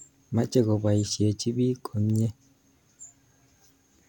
Mache kopoisyechi piik komnye.